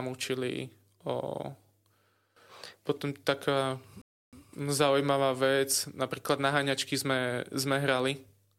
učili, o, potom taká zaujímavá vec, napríklad haňačky sme, sme hrali